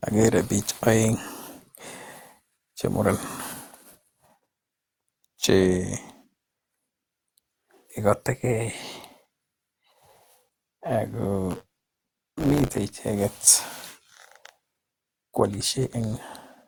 Agere bich aeng che muren, che igategei ako mitei icheget kwalishe eng